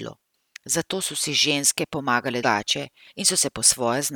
bilo, zato so si ženske pomagale drugače in se po svoje